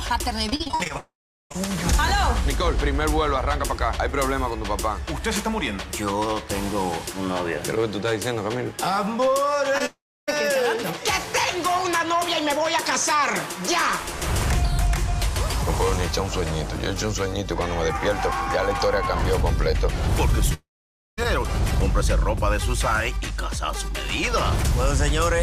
aterrevío. Le suyo. ¡Aló! Nicole, primer vuelo, arranca para acá. Hay problema con tu papá. ¿Usted se está muriendo? Yo tengo una novia. ¿Qué es lo que tú estás diciendo, Camilo? ¡Amor! Ay, que te ¡Que tengo una novia y me voy a casar! ¡Ya! No puedo ni echar un sueñito. Yo hecho un sueñito y cuando me despierto ya la historia cambió completo. Porque si dinero, cómprese ropa de su size y casa a su medida. Bueno, señores,